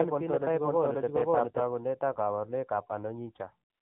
Phenotype ontology kogonu tetet ab tagunet ak kabarunaik ab Anonychia